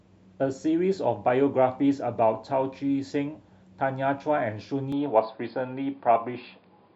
a series of biographies about Chao Tzee Sing Tanya Chua and Sun Yee was recently published